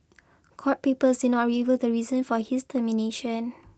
court papers not reveal the reason for his termination